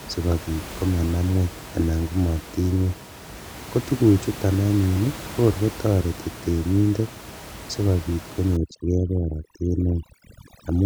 sikobit komanam ngweny anan komotiny ngweny, kotuguchuton anyun ii kokor kotoreti temindet sikobit konyorjigee borotet neo amun